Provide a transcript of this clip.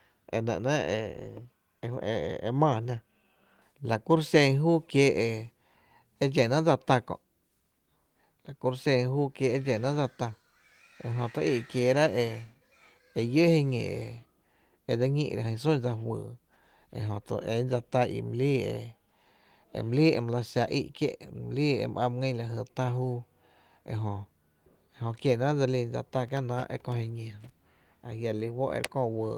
e nɇ ‘nɇɇ’ e maa jná, la kuro’ xen júu kiee’ e dxénaáá’ dsa tá kö’ la ku xen e dxénáá’ dsa tá e jö tý i’ kieerá’ e lló’ jiñi e dse ñíi’ lajyn sún juyye jö én dsa tá e my líi my la xá í’ kié’ e my lii e my á my ngýn lajy tá júu ejö, ejö kienáá’ e dse lin dsa tá kienáá’ e kö jiñi jö ajia’ re lí fó’ e re kö wÿÿ